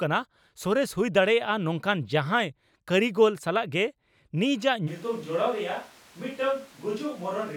ᱠᱟᱱᱟ ᱥᱚᱨᱮᱥ ᱦᱩᱭ ᱫᱟᱲᱮᱭᱟᱜᱼᱟ ᱱᱚᱝᱠᱟᱱ ᱡᱟᱦᱟᱭ ᱠᱟᱹᱨᱤᱜᱚᱞ ᱥᱟᱞᱟᱜ ᱜᱮ ᱱᱤᱡᱟᱜ ᱧᱩᱛᱩᱢ ᱡᱚᱲᱟᱣ ᱨᱮᱭᱟᱜ ᱢᱤᱫᱴᱟᱝ ᱜᱩᱡᱩᱜ ᱢᱚᱨᱚᱱ